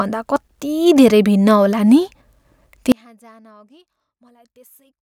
कति धेरै भिन्न होला नि?